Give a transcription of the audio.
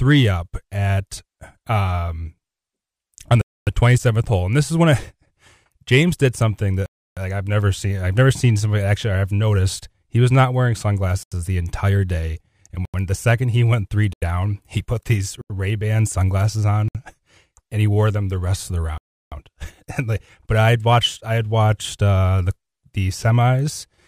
three up at um on the 27th hole, and this is when I, James did something that like, I've never seen. I've never seen somebody actually. I've noticed he was not wearing sunglasses the entire day and when the second he went three down, he put these Ray Ban sunglasses on, and he wore them the rest of the round. and like, but I had watched I had watched uh, the the semis,